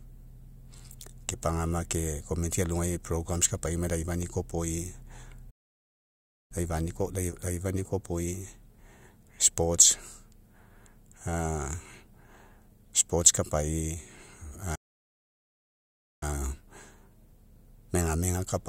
Kepagama ke alogai kapai laifani'i koaopoi a akapi'i, a megamega